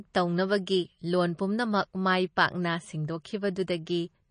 ꯇꯧꯅꯕꯒꯤ ꯂꯣꯟ ꯄꯨꯝꯅꯃꯛ ꯃꯥꯏ ꯄꯥꯛꯅ ꯁꯤꯡꯗꯣꯛꯈꯤꯕꯗꯨꯗꯒꯤ